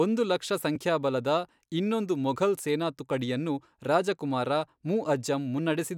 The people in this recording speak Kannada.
ಒಂದು ಲಕ್ಷ ಸಂಖ್ಯಾಬಲದ ಇನ್ನೊಂದು ಮೊಘಲ್ ಸೇನಾತುಕುಡಿಯನ್ನು ರಾಜಕುಮಾರ ಮುಅಜ಼್ಜಮ್ ಮುನ್ನಡೆಸಿದನು.